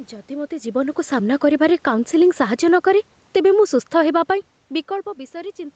ଯଦି ମୋତେ ଜୀବନକୁ ସାମ୍ନା କରିବାରେ କାଉନ୍ସେଲିଂ ସାହାଯ୍ୟ ନକରେ, ତେବେ ମୁଁ ସୁସ୍ଥ ହେବା ପାଇଁ ବିକଳ୍ପ ବିଷୟରେ ଚିନ୍ତା